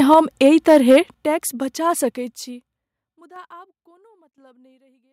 हम एहि तरहेँ टैक्स बचा सकैत छी, मुदा आब कोनो मतलब नहि रहि